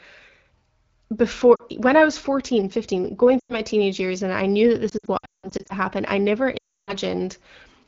before when I was 14, 15, going teenage years, and I knew that this is what I wanted to happen, I never imagined